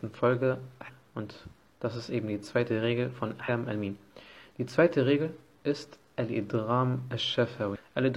Folge und das ist eben die zweite Regel von Ahkam al-Mim. Die zweite Regel ist Al-Idram al-Shafawi. Al-Idram